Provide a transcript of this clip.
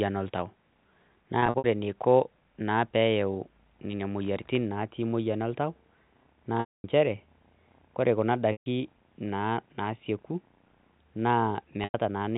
oltau naa ore eneiko peeyau imoyiaritin naati moyian oltau naa inchere kore kuna daiki naasieku naa meeta naa